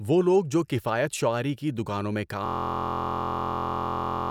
وہ لوگ جو کفایت شعاری کی دکانوں میں کام